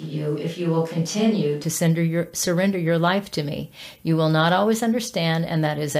you if you will continue to your, surrender your life to me. You will not always understand, and that is